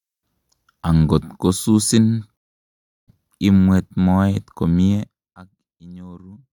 angot kosusin imwet moet komie; ak inyoru